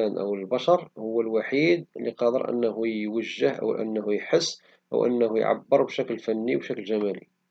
أو البشر هو الوحيد لي قادر يوجه أو يحس وأنه يعبر بشكل فني وجمالي.